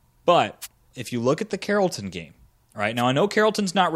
But if you look at the Carrollton game, right now I know Carrollton's not